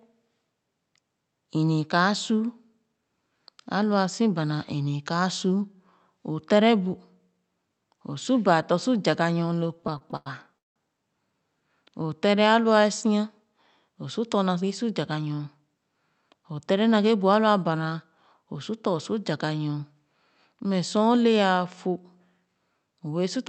inii ka a su alua si bana inii ka asuu o fere bu isuna bàa tɔ̄a su zagha nyor lo kpakpaa o tere a aluasia o su tɔ̄ naghe so zagha nyor o tere ma-ghe bu alua bana o su tɔ o su zagha nyor mmɛ sor one afo o wɛɛ su